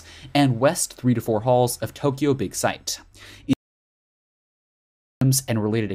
and West 3 to 4 halls of Tokyo Big Sight. In systems and related